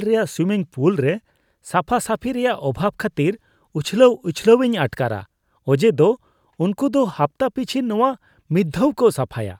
ᱨᱮᱭᱟᱜ swimming pool ᱨᱮ ᱥᱟᱯᱷᱟᱼᱥᱟᱯᱷᱤ ᱨᱮᱭᱟᱜ ᱚᱵᱷᱟᱵᱽ ᱠᱷᱟᱹᱛᱤᱨ ᱩᱪᱷᱞᱟᱹᱣ ᱩᱪᱷᱞᱟᱹᱣᱤᱧ ᱟᱴᱠᱟᱨᱼᱟ ᱚᱡᱮ ᱫᱚ ᱩᱱᱠᱚ ᱫᱚ ᱦᱟᱯᱛᱟ ᱯᱤᱪᱷᱤ ᱱᱚᱶᱟ ᱢᱤᱫᱫᱷᱟᱣ ᱠᱚ ᱥᱟᱯᱷᱟᱭᱟ ᱾